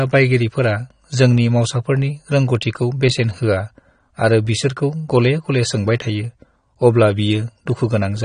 बायगिरिफोरा जोंनि मावसाफोरनि रोंग'थिखौ बेसेन होआ आरो बिसोरखौ गले-गले सोंबाय थायो, अब्ला बियो दुखु गोनां